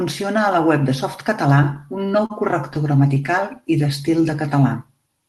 funciona a la web de Softcatalà un nou corrector gramatical i d'estil de català.